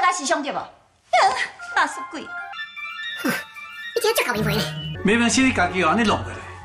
跟师兄敌不？哼，大死鬼！哦，你今仔足够明白呢，明明是你家己往你，弄过